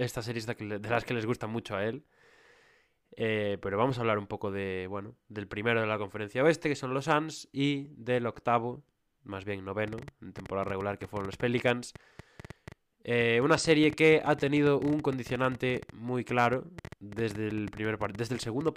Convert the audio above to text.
esta serie es de las que les gusta mucho a él. Eh, pero vamos a hablar un poco de, bueno, del primero de la conferencia oeste, que son los Suns, y del octavo, más bien noveno, en temporada regular, que fueron los Pelicans. Eh, una serie que ha tenido un condicionante muy claro desde el, primer desde el segundo